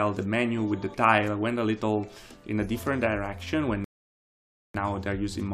the menu with the tile went a little in a different direction when now they're using more